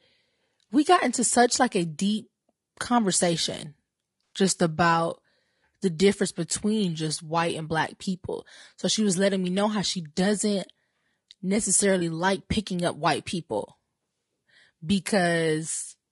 we got into such like a deep conversation, just about the difference between just white and black people. So she was letting me know how she doesn't necessarily like picking up white people because